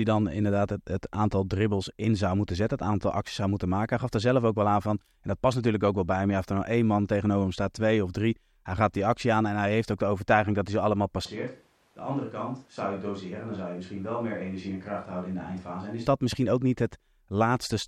dan inderdaad het, het, aantal dribbles in zou moeten zetten, het aantal acties zou moeten maken. Hij gaf daar zelf ook wel aan van, en dat past natuurlijk ook wel bij hem. Je hebt er nou één man tegenover hem staat, twee of drie, hij gaat die actie aan en hij heeft ook de overtuiging dat hij ze allemaal passeert. De andere kant zou je doseren, dan zou je misschien wel meer energie en kracht houden in de eindfase. En is dat misschien ook niet het, laatste